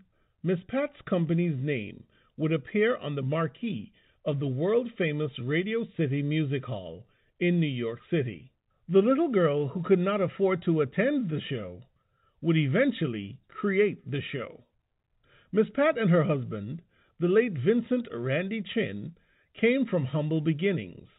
Miss Pat's company's name would appear on the marquee of the world famous Radio City Music Hall in New York City. The little girl who could not afford to attend the show would eventually create the show. Miss Pat and her husband, the late Vincent Randy Chin, came from humble beginnings,